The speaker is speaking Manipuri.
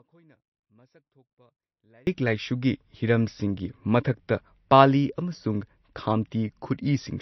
ꯂꯥꯏꯔꯤꯛ ꯂꯥꯏꯁꯨꯒꯤ ꯍꯤꯔꯝꯁꯤꯡꯒꯤ ꯃꯊꯛꯇ ꯄꯥꯂꯤ ꯑꯃꯁꯨꯡ ꯈꯥꯝꯇꯤ ꯈꯨꯠꯏꯁꯤꯡꯁꯨ